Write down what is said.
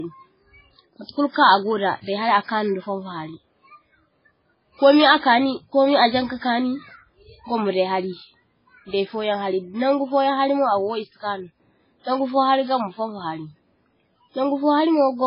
mata kulukaŋ agoda dayhari a kanunda fanfo hari, komi a kani komi ajanka kani gwamma day’hari day’foyaŋ hari. Nan gufoyan harimo ago e’si kanu nangu foyaŋ hari gamma fonfo hari, nan gufo hari’mo